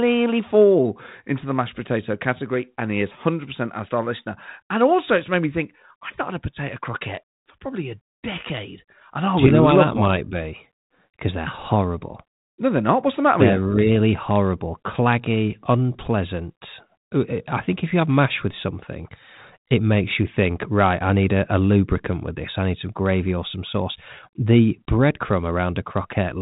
clearly fall into the mashed potato category, and he is 100% asked our listener. And also, it's made me think I've not had a potato croquette for probably a decade. And I Do you know why that one. might be? Because they're horrible. No, they're not. What's the matter with They're really horrible, claggy, unpleasant uh, uh, I think if you have mash with something, it makes you think, right, I need a, a, lubricant with this. I need some gravy or some sauce. The breadcrumb around a croquette